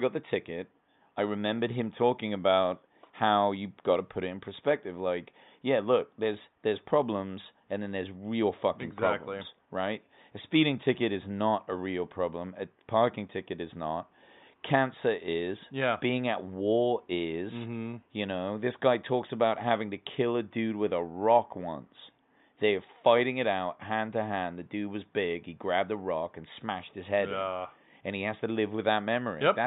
got the ticket, I remembered him talking about how you got to put it in perspective. Like, yeah, look, there's there's problems, and then there's real fucking exactly. problems, right? A speeding ticket is not a real problem. A parking ticket is not. Cancer is. Yeah. Being at war is. Mm-hmm. You know, this guy talks about having to kill a dude with a rock once. They are fighting it out hand to hand. The dude was big. He grabbed a rock and smashed his head. Yeah. In, and he has to live with that memory. Yep.